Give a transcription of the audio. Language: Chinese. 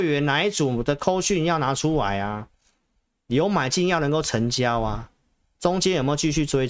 员哪一组的扣讯要拿出来啊？有买进要能够成交啊？中间有没有继续追